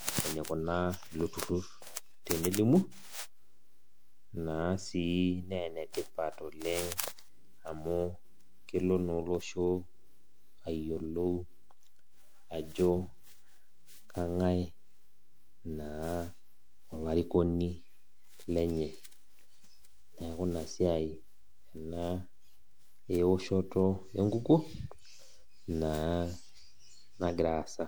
enikuna ilo turur tenelimu na enetipat oleng amu kelo na ilo osho ayiolou ajo kangae ba olarikoni lenye neaku inasiai ena eoshoto enkukuo nagira aasa.